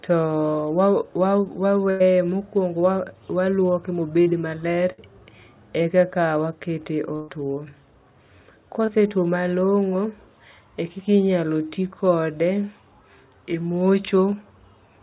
to wa wa wawe mokwongo wa waluoke mobed maler e kaka wakete otwo . Kosetwo malong'o e koka inyalo tii kode e mocho